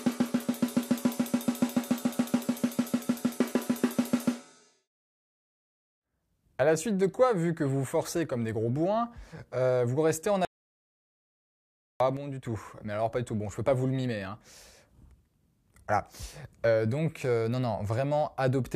À la suite de quoi, vu que vous forcez comme des gros bourrins, euh, vous restez en pas bon du tout. Mais alors pas du tout, bon, je peux pas vous le mimer. Hein. Voilà. Euh, donc, euh, non, non, vraiment adoptez